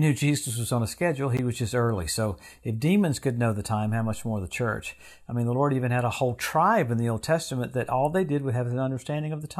knew Jesus was on a schedule, he was just early. So if demons could know the time, how much more the church? I mean, the Lord even had a whole tribe in the Old Testament that all they did was have an understanding of the